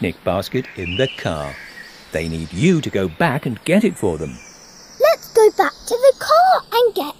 basket in the car. They need you to go back and get it for them. Let's go back to the car and get